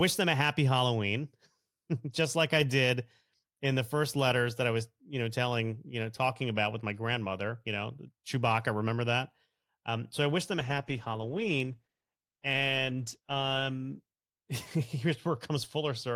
wish them a happy Halloween, just like I did in the first letters that I was, you know, telling, you know, talking about with my grandmother, you know, Chewbacca, remember that? Um, so I wish them a happy Halloween. And um, here's where it comes fuller